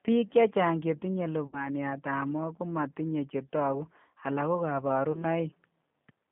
Biik chechang' chetinye lubwaniat ab moo komatinye chetogu alako kaborunoik